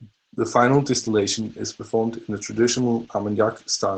The final distillation is performed in a traditional Armagnac style